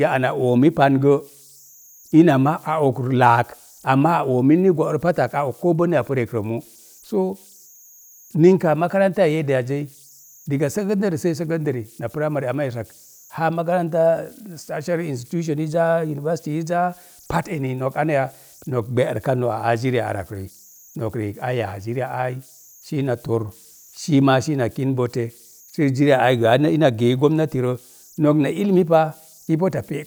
ana oomi pan gə, ina ma’ a ok laak, amaa a oomin nigo'rə pat a ok ko bonya pu rekro mu'. Ninka makarantai a na primary amaa esak i zaa pat eni nok aniya, gbe'rəka no'a aa ziri arak rəi. Nok riik a yaa ziria ai sii na tor, ii maa sii na kin sə ziri a ai gə ina geei gomnati rə. Nok na ilimi pa, i pe'ka